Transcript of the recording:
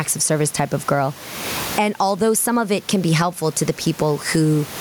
acts of service type of girl. And although some of it can be helpful to the people who